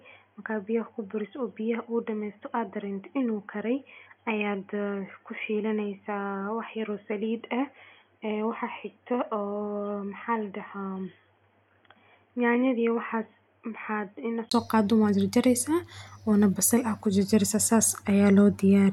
markad biyaha kuburiso biyaha uu damesto aad dareento in uu kare aad kushiilaneysa wax yar oo salid ah waxa xigta oo maxa ladaha nyanya iyo waxas maxaad inaad soqaado wad jareysa wana basal ayaa kujajareysa saas ayaa lodiyaariya.